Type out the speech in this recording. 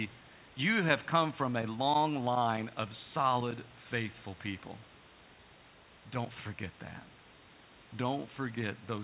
You have come from a long line of solid, faithful people. Don't forget that. Don't forget those